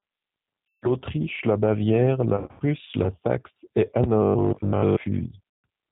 L'Autriche, la Bavière, la Prusse, la Saxe et Hanovre la refusent.